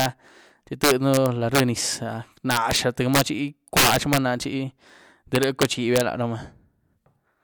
tiedën lad un nyiz rnazxa tíémaa chi icuazhamaa náh, chi de rïe cua chibia laramaa.